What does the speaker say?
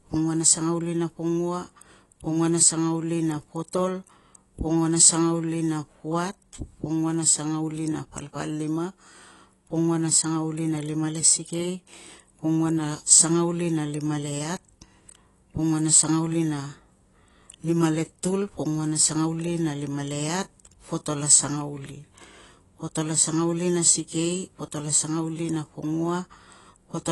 pongua na sangauli na pongua, pongua na sangauli na potol, pongua na sangauli na puat, pongua na sangauli na palpalima, pongua na sangauli na lima le sikei, pongua na sangauli na lima le iat, pongua na sangauli na lima le tul, pongua na sangauli na lima le iat, potol a sangauli. Potol a sangauli na sikei, potol a sangauli na pongua, potol